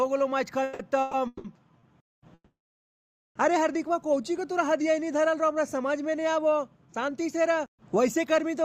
हो गलो मैच खत्म अरे हार्दिक हार्दिकवा कोची को तुरा हदिया नहीं धरल रहो हमरा समझ में नहीं आवो शांति से रह वैसे कर्मी तो